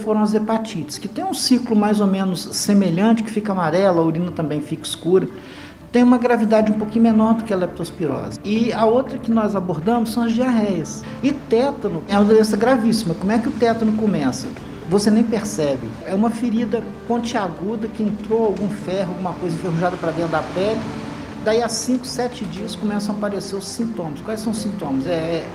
foram as hepatites, que tem um ciclo mais ou menos semelhante, que fica amarela, a urina também fica escura tem uma gravidade um pouquinho menor do que a leptospirose. E a outra que nós abordamos são as diarreias. E tétano é uma doença gravíssima. Como é que o tétano começa? Você nem percebe. É uma ferida pontiaguda que entrou algum ferro, alguma coisa enferrujada para dentro da pele. Daí a 5, 7 dias começam a aparecer os sintomas. Quais são os sintomas? É, é